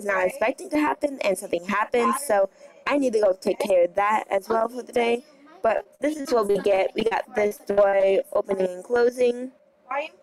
not expecting to happen, and something happened, so I need to go take care of that as well for the day. But this is what we get. We got this door opening and closing. Uh